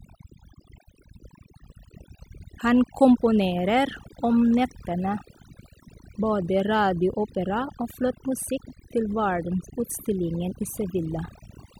Han komponerer om nettene - både radioopera og flott musikk til verdensutstillingen i Sevilla.